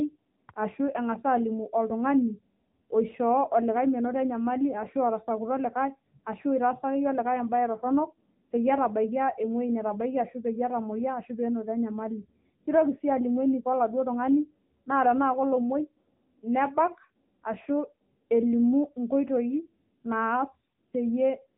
,ashu engas alimu oltungani, osihoo olikae menoto enyamali ashua olotasakuto olikae ashu oitaasa olikae entorono peyie etabaikia ewuei netabaikia ashu penoto enyamali . Kitoki sii alimu eniko oladuo tungani naa tenaa kolomwoi , nebak ashu elimu nkoitoi naas peyie